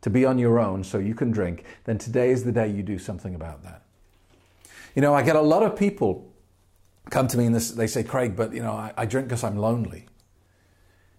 to be on your own so you can drink, then today is the day you do something about that. You know, I get a lot of people come to me and this, they say, Craig, but you know, I, I drink because I'm lonely.